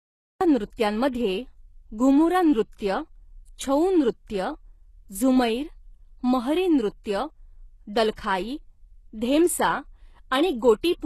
नृत्यांमध्ये घुमुरा नृत्य, छऊ नृत्य, झुमैर, महरी नृत्य, दलखाई, धेमसा आणि गोटीपुआ